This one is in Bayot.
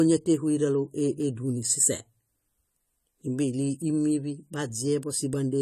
dóñatehuilaro éduni sisee. Nímbiliimieḃi baźiebo síbandeemai,